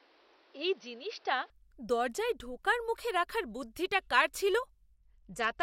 এই জিনিসটা দরজায় ঢোকার মুখে রাখার বুদ্ধিটা কার ছিল?